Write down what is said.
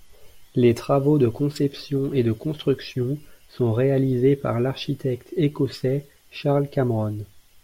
Les travaux de conception et de construction sont réalisés par l'architecte écossais Charles Cameron.